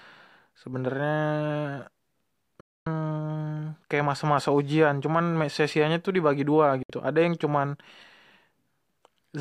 sebenarnya hmm, kayak masa-masa ujian. Cuman sesiannya tuh dibagi dua gitu. Ada yang cuman